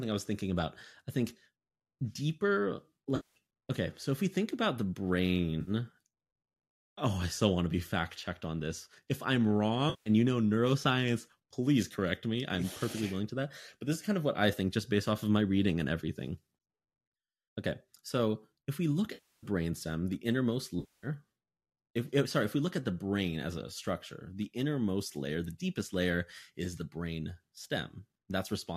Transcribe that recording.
I was thinking about. I think deeper like Okay, so if we think about the brain, oh, I still want to be fact checked on this. If I'm wrong and you know neuroscience, please correct me. I'm perfectly willing to that. But this is kind of what I think just based off of my reading and everything. Okay, so if we look brainstem, the innermost layer, if, if, eh, sorry, if we look at the brain as a structure, the innermost layer, the deepest layer, is the brain stem. That's responsible